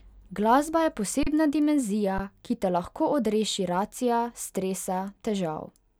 Glasba je posebna dimenzija, ki te lahko odreši racia, stresa, težav.